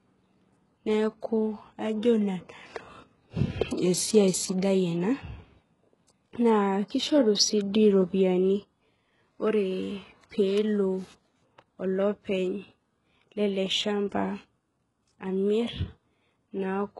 neaku ajo nanu esiai sidai ena na kishoru si iropiyiani ore pelo olopeny eleshamba amit na